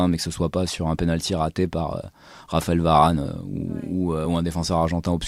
mais que ce soit pas sur un penalty raté par euh, Raphaël Varane euh, ou, euh, ou, un défenseur argentin